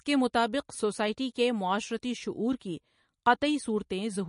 کے مطابق سوسائٹی کے معا شرتی شعور کی قطعی صورتیں ظہور